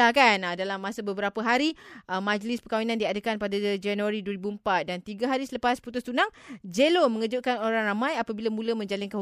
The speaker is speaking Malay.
lah kan. Uh, dalam masa beberapa hari, uh, majlis perkahwinan diadakan pada Januari 2004. Dan tiga hari selepas putus tunang, Jelo mengejutkan orang ramai apabila mula menjalin